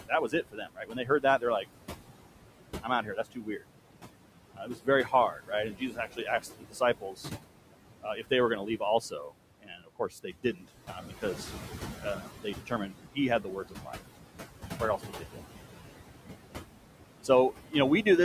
that was it for them, right? When they heard that, they're like, I'm out here. That's too weird. Uh, it was very hard, right? And Jesus actually asked the disciples, uh, if they were going to leave also. And of course, they didn't uh, because um, they determined he had the words of life. Where else would they go? So, you know, we do